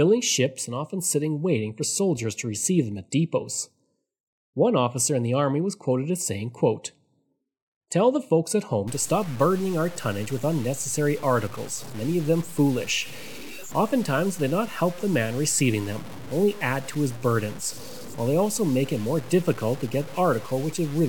filling ships and often sitting waiting for soldiers to receive them at depots. One officer in the Army was quoted as saying, quote, Tell the folks at home to stop burdening our tonnage with unnecessary articles, many of them foolish. Oftentimes they not help the man receiving them, only add to his burdens, while they also make it more difficult to get the article which is really